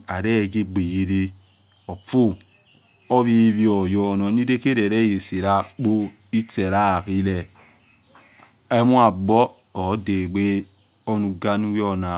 alekhiogbe wele ofo huwewehuyor oniko herere laselakpo itsela hele amhor agbor hudegbehunuganuyornaga